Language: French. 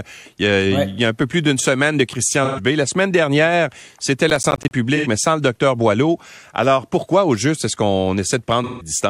y, a, un peu plus d'une semaine de Christian Dubé. La semaine dernière, c'était la santé publique, mais sans le docteur Boileau. Alors pourquoi, au juste, est-ce qu'on essaie de prendre